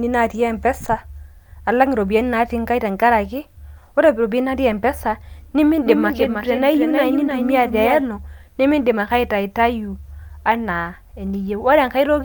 natii empesa, alang' iropiyiani natii inkaik tenkaraki, ore iropiyiani natii mpesa, nimidim ake, tenaa iyieu naaji nintumia tiae olong',nimidim ake aitayutayu anaa eniyieu, ore sii ae toki